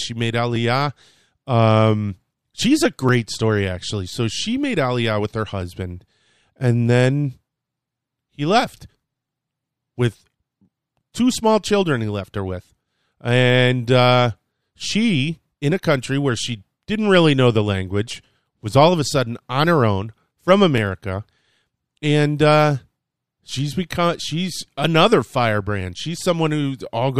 She made Aliyah. Um, she's a great story, actually. So she made Aliyah with her husband, and then he left with two small children. He left her with, and uh, she, in a country where she didn't really know the language, was all of a sudden on her own from America, and. Uh, she's become she's another firebrand. She's someone who's all